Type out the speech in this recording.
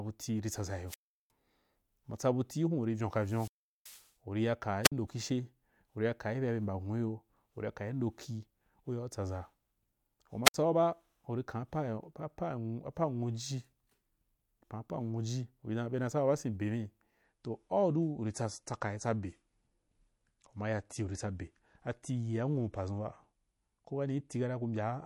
bu tii ri tsaʒaì yo. Uma tsa butii junu uri vyon ka uri yaka ndo kishe, uri yaka ki bye waa be mba nwu ki yo, uri yaka ki ndo khi, u ya uya tsaʒa uma tsau ba uri kan pa wa nwoji, apa wa nwoji. Uri dan bena tsa ba ba sen be ri toh au du uri tsaka ri tsa be uma yaa tii u ri tsa be atu yia nwu padʒun ba kokani ki tii kata ku mbya